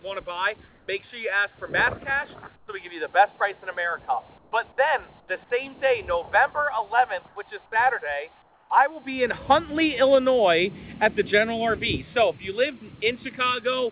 want to buy, make sure you ask for Matt's Cash so we give you the best price in America. But then the same day, November 11th, which is Saturday, I will be in Huntley, Illinois at the General RV. So if you live in Chicago